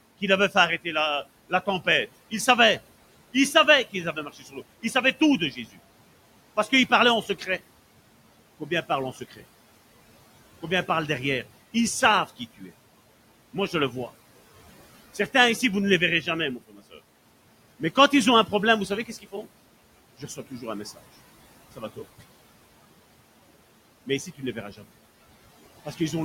qu'il avait fait arrêter la, tempête. Ils savaient. Ils savaient qu'ils avaient marché sur l'eau. Ils savaient tout de Jésus. Parce qu'ils parlaient en secret. Combien parlent en secret Combien parlent derrière Ils savent qui tu es. Moi, je le vois. Certains ici, vous ne les verrez jamais, mon frère, ma soeur. Mais quand ils ont un problème, vous savez qu'est-ce qu'ils font je reçois toujours un message. Ça va te repris. Mais ici, tu ne les verras jamais. Parce qu'ils ont